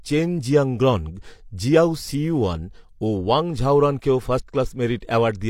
chain Xiangrong, Xiao Siyuan ও Wang ঝউরানকেও ‘first class merit’ award